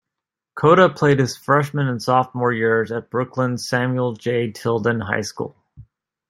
Cota played his freshman and sophomore years at Brooklyn's Samuel J. Tilden High School.